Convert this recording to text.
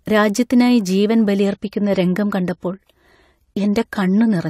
രാജ്യത്തിനായി ജീവൻ ബലിയർപ്പിക്കുന്ന രംഗം കണ്ടപ്പോൾ എൻ്റെ കണ്ണുനിറഞ്ഞു.